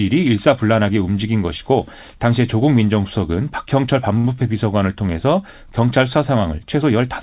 일사불란하게 움직인 것이고 당시에 조국 민정수석은 박형철 반부패 비서관을 통해서 경찰 수사 상황을 최소